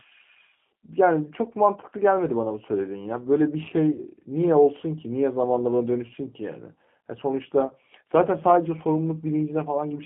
S- Yani çok mantıklı gelmedi bana bu söylediğin ya. Böyle bir şey niye olsun ki? Niye zamanla buna dönüşsün ki yani? Ya sonuçta zaten sadece sorumluluk bilincine falan gibi bir